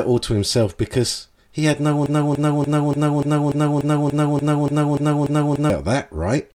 all to himself because he had no one about that, right?